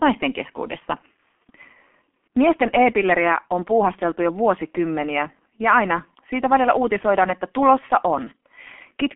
naisten keskuudessa. Miesten e-pilleriä on puuhasteltu jo vuosikymmeniä ja aina siitä välillä uutisoidaan, että tulossa on. Kitkerä